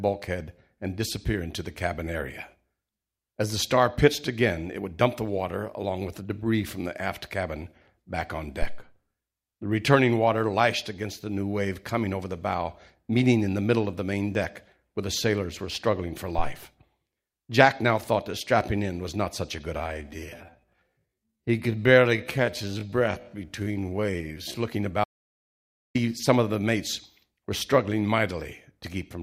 bulkhead, and disappear into the cabin area. As the star pitched again, it would dump the water, along with the debris from the aft cabin, back on deck. The returning water lashed against the new wave coming over the bow, meeting in the middle of the main deck, where the sailors were struggling for life. Jack now thought that strapping in was not such a good idea. He could barely catch his breath between waves. Looking about see some of the mates were struggling mightily to keep from